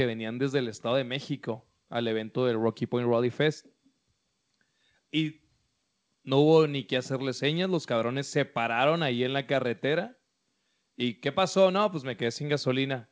venían desde el Estado de México al evento del Rocky Point Rally Fest. Y no hubo ni que hacerle señas, los cabrones se pararon ahí en la carretera. ¿Y qué pasó? No, pues me quedé sin gasolina